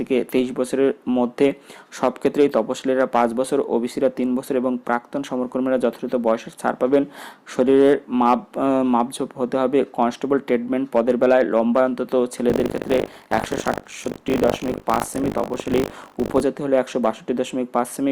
থেকে তেইশ বছরের মধ্যে সব ক্ষেত্রেই তপশিলীরা পাঁচ বছর ওবিসিরা তিন বছর এবং প্রাক্তন সমরকর্মীরা যথাযথ বয়সের ছাড় পাবেন শরীরের মাপ মাপঝোপ হতে হবে কনস্টেবল ট্রিটমেন্ট পদের বেলায় লম্বা অন্তত ছেলেদের ক্ষেত্রে একশো সাতষট্টি দশমিক পাঁচ সেমি তপশিলি উপজাতি হলে একশো বাষট্টি দশমিক পাঁচ সেমি